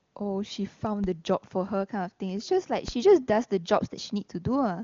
oh she found the job for her kind of thing it's just like she just does the jobs that she needs to do lah